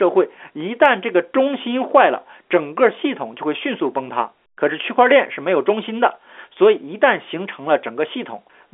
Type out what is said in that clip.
会，一旦这个中心坏了，整个系统就会迅速崩塌。可是区块链是没有中心的，所以一旦形成了整个系统。